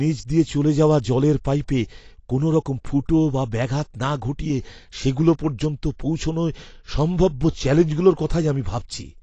নীচ দিয়ে চলে যাওয়া জলের পাইপে কোনওরকম ফুটো বা ব্যাঘাত না ঘটিয়ে সেগুলো পর্যন্ত পৌঁছনোয় সম্ভাব্য চ্যালেঞ্জগুলোর কথাই আমি ভাবছি।